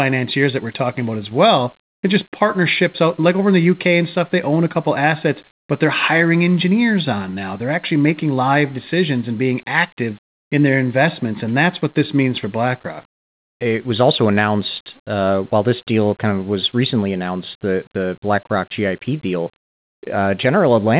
financiers that we're talking about as well, and just partnerships out like over in the UK and stuff. They own a couple assets, but they're hiring engineers on now. They're actually making live decisions and being active in their investments, and that's what this means for BlackRock. It was also announced uh, while this deal kind of was recently announced, the the BlackRock GIP deal. Uh, General